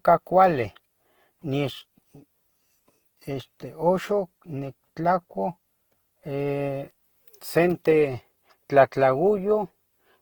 cuali, nix exte, uxa nietlacuah, eh, sente tlahtlauyoh